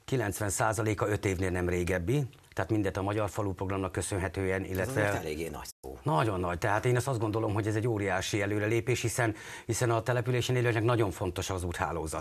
90%-a 5 évnél nem régebbi, tehát mindet a Magyar Falu Programnak köszönhetően, illetve... Ez eléggé nagy szó. Nagyon nagy, tehát én azt, gondolom, hogy ez egy óriási előrelépés, hiszen, hiszen a településen élőnek nagyon fontos az úthálózat,